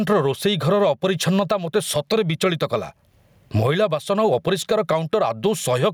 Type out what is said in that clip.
ରୋଷେଇ ଘରର ଅପରିଚ୍ଛନ୍ନତା ମୋତେ ସତରେ ବିଚଳିତ କଲା। ମଇଳା ବାସନ ଆଉ ଅପରିଷ୍କାର କାଉଣ୍ଟର ଆଦୌ ସହ୍ୟକଲା